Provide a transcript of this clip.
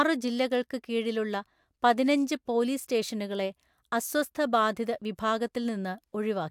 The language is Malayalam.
ആറു ജില്ലകൾക്ക് കീഴിലുള്ള പതിനഞ്ച് പോലീസ് സ്റ്റേഷനുകളെ അസ്വസ്ഥബാധിത വിഭാഗത്തിൽ നിന്ന് ഒഴിവാക്കി.